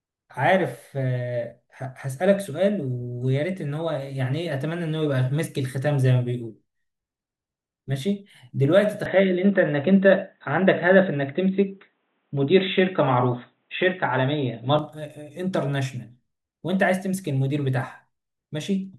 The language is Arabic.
عارف آه، ه- هسألك سؤال ويا ريت ان هو يعني ايه اتمنى ان هو يبقى مسك الختام زي ما بيقول ماشي دلوقتي تخيل انت انك انت عندك هدف انك تمسك مدير شركة معروفة شركة عالمية مار- انترناشونال وانت عايز تمسك المدير بتاعها ماشي